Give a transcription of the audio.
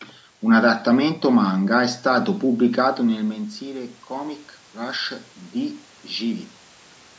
Un adattamento manga è stato pubblicato nel mensile Comic Rush di Jive.